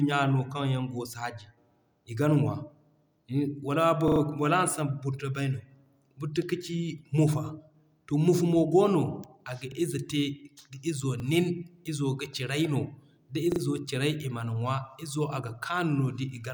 ɲa yaŋ no kaŋ goo saaji, i gan ŋwa. Wala araŋ si Burto bay no? Burto kaci Mufa. To Mufa mo goono, aga ize te, da izo nini izo ga cirey no. Da izo cirey, i man ŋwa. Izo ga kaani no da i gan